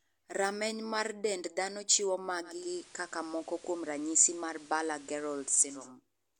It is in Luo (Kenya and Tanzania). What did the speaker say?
Rameny mar dend dhano chiwo magi kaka moko kuom ranyisi mar Baller Gerold syndrome.